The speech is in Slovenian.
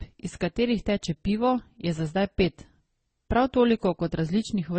iz katerih teče pivo, je za zdaj pet, prav toliko kot različnih